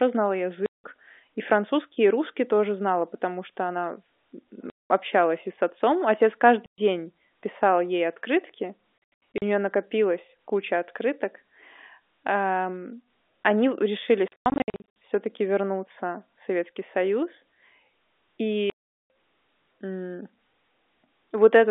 знала язык, и французский, и русский тоже знала, потому что она общалась и с отцом. Отец каждый день писал ей открытки, и у нее накопилась куча открыток. они решили с мамой все-таки вернуться в Советский Союз. И вот этот